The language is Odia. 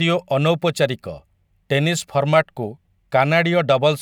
ଯଦିଓ ଅନୌପଚାରିକ, ଟେନିସ୍ ଫର୍ମାଟକୁ କାନାଡୀୟ ଡବଲ୍ସ